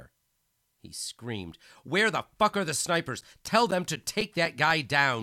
He screamed, Where the fuck are the snipers? Tell them to take that guy down